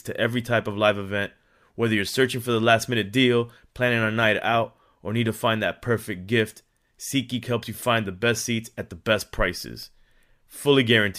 to every type of live event, whether you're searching for the last minute deal, planning a night out, or need to find that perfect gift. SeatGeek helps you find the best seats at the best prices. Fully guaranteed.